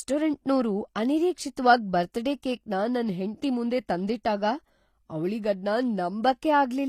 ರೆಸ್ಟೋರಂಟ್ನೋರು ಅನಿರೀಕ್ಷಿತ್ವಾಗಿ ಬರ್ತ್‌ಡೇ ಕೇಕ್‌ನ ನನ್‌ ಹೆಂಡ್ತಿ ಮುಂದೆ ತಂದಿಟ್ಟಾಗ ಅವ್ಳಿಗದ್ನ ನಂಬಕ್ಕೇ ಆಗ್ಲಿಲ್ಲ.